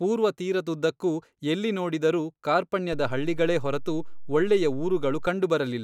ಪೂರ್ವ ತೀರದುದ್ದಕ್ಕೂ ಎಲ್ಲಿ ನೋಡಿದರೂ ಕಾರ್ಪಣ್ಯದ ಹಳ್ಳಿಗಳೇ ಹೊರತು ಒಳ್ಳೆಯ ಊರುಗಳು ಕಂಡು ಬರಲಿಲ್ಲ